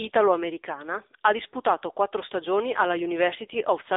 italo-americana, ha disputato quattro stagioni alla University of San